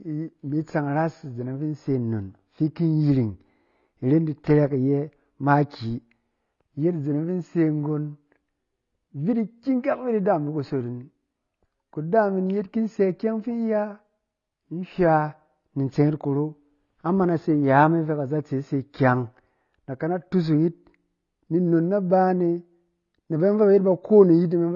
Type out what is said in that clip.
i-imi tsan ras izen ɔng fi in se nnon fi in ki yiring, i ren di tɛrɛk iyɛ makiyi. I yet izen ɔng fi in se nggon, vit ikyɛng kak fi i ki kyem ni kusot ꞌin. Kudaamꞌin in ki sɛ ikyɛng fi in ya, in hywɛ, ni tseng yit kuro. Amana se yame fɛ kazatze se kyang, na kana tusung yit, ni nnon na bane, na bayɔng fɛ ba yet baro ni yit, na bayɔng